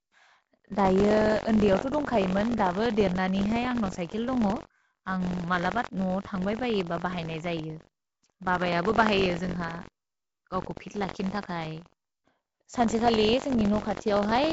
दय न्दिऔतु दुन्ग् खै मन्, दब दिअननिहै अन्ग् नोन्ग् सैकेल लुन्गो, अन्ग् मलबत् नुओ थन्ग्बैबैये ब बहैनै जैय। भब य बु बहैय जुन्ग् हा, गोकु पित् लकिन् थकै। सन्त्सिखलि, जुन्ग् निनो खतिऔ है,